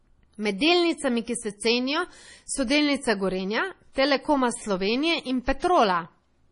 Med delnicami, ki se cenijo, so delnice Gorenja, Telekoma Slovenije in Petrola.